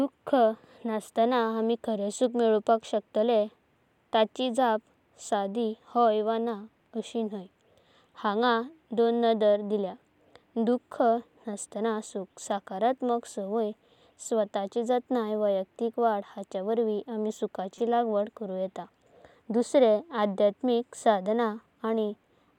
दुख नसताना आम्ही खरे सुख मेळवांका शकतले? ताची जप साधी हो वा ना अशी न्हया। हांगा दोन नादरा दिल्या दुख नसताना सुख। सकारात्मक संवाद, स्वताची जतनाया। व्यक्तिगत वाद हांचे वरवी आम्ही सुखाची लागवड करू येता। आध्यात्मिक साधना आनी